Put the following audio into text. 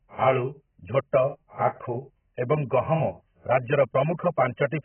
ଆଳୁ, ଝୋଟ, ଆଖୁ, ଏବଂ ଗହମ ରାଜ୍ୟର ପ୍ରମୁଖ ପାଞ୍ଚଟି